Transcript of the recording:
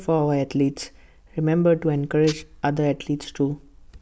for our athletes remember to encourage other athletes too